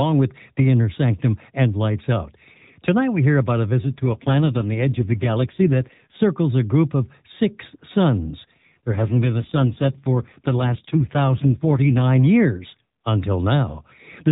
along with The Inner Sanctum and Lights Out. Tonight we hear about a visit to a planet on the edge of the galaxy that circles a group of six suns. There hasn't been a sunset for the last 2,049 years until now. The